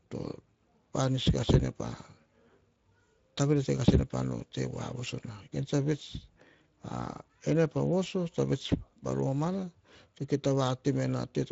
pomis kas pa tavere te kas pa no te voa na ka am kes vets ene pavuso, tsa vets pa roma to kita vatoi mena a a te